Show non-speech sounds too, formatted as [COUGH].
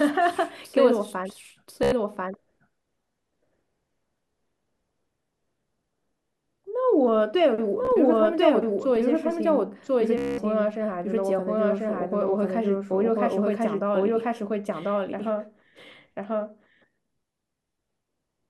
[LAUGHS] 给我催的我烦。那我对我，比如说他们叫我做一些事情，比如说婚啊、生孩子，那我可能就是说我会我会开始，我就开始会讲道理，[LAUGHS] 然后